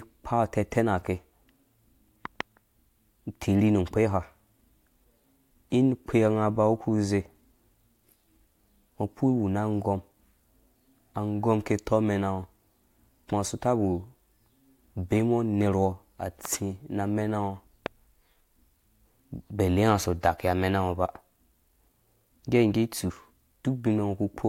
akpuru awu atɛtɛ nake, utirhi nu ungkpee ha ing ukpea nga uba uwuukpuku uzee, ngo ukpuru uwu na anggɔm, anggɔm ake atɔk amɛnango kuma ungo usu utapu ubee ngo unerwɔ atsĩ na amɛna ngo ubeli unga aso adakuwe amɛnango ba nggea ĩngge itsu ubin ungo uku ukpo